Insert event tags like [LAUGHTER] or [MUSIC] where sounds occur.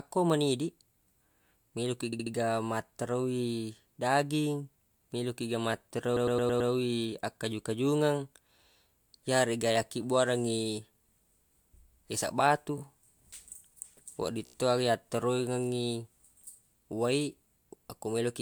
akko meni idiq meloq kiq ga matterowi daging meloq kiq ga matterowi akkaju-kajungngeng yaregga yakkebbuarengngi eseq batu [NOISE] wedding toi aga yattaroingengngi wai akko meloq i